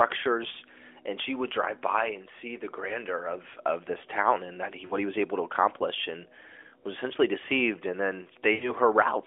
structures, and she would drive by and see the grandeur of of this town and that he what he was able to accomplish and was essentially deceived and then they her route